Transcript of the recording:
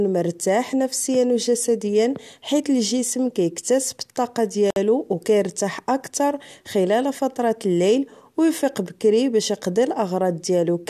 مرتاح نفسيا أو جسديا حيت الجسم كيكتاسب الطاقة ديالو أو كيرتاح أكتر خلال فترة الليل ويفيق بكري باش إقدي الأغراض ديالو